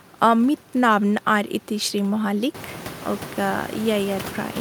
Mitt navn er Itishree Mohallick, og jeg er fra